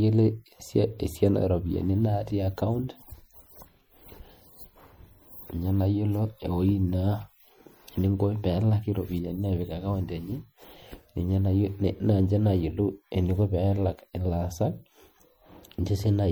nayiolo eisiana ooropiyiani naatii account ninye nayiolo eninko naai pee elaki iropiyiani te accounteni naa inche naayilo eniko enelak ilaasak ninche sii